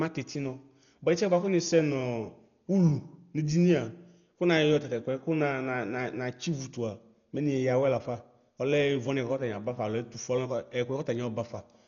ɔmatiti nɔ bʋa itiɛ bʋakʋ nisɛnɔ ɔlʋ nedia kʋ nayɔ tatɛkʋɛ kʋ na na natsi ivʋfʋa mɛ niyeya awɛ lafa ɔlɛ yovo wani ɛkʋɛ katatini abafa lala ale ɛtʋfʋe alʋ wani ɛkʋɛ katani ɔbafa lafa